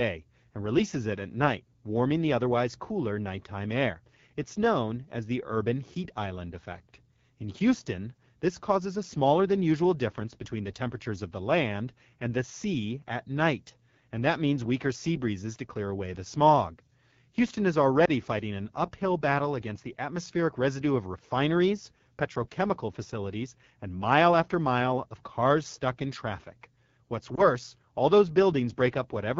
day, and releases it at night, warming the otherwise cooler nighttime air. It's known as the urban heat island effect. In Houston, this causes a smaller than usual difference between the temperatures of the land and the sea at night, and that means weaker sea breezes to clear away the smog. Houston is already fighting an uphill battle against the atmospheric residue of refineries, petrochemical facilities, and mile after mile of cars stuck in traffic. What's worse, all those buildings break up whatever